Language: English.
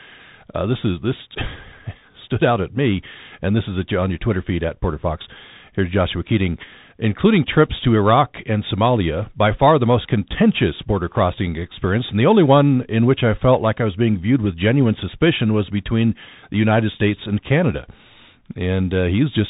Uh, this is this stood out at me, and this is at, on your Twitter feed at Porter Fox. Here's Joshua Keating, including trips to Iraq and Somalia, by far the most contentious border crossing experience, and the only one in which I felt like I was being viewed with genuine suspicion was between the United States and Canada and uh, he's just